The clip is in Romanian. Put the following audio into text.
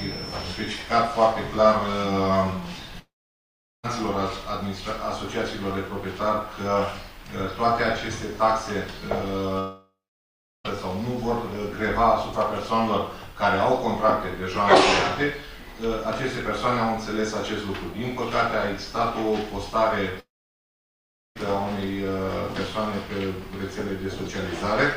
am specificat foarte clar uh, reprezentanților asociațiilor de proprietari că uh, toate aceste taxe uh, sau nu vor uh, greva asupra persoanelor care au contracte deja încheiate. Uh, aceste persoane au înțeles acest lucru. Din păcate a existat o postare a unei persoane pe rețele de socializare,